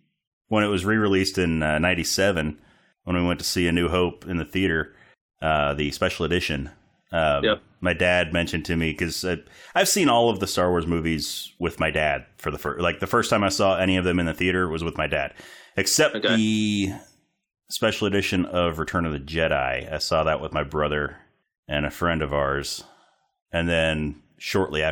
when it was re released in '97 uh, when we went to see A New Hope in the theater, uh, the special edition. Um, yeah. My dad mentioned to me because I've seen all of the Star Wars movies with my dad for the first, like the first time I saw any of them in the theater was with my dad, except okay. the special edition of Return of the Jedi. I saw that with my brother and a friend of ours, and then shortly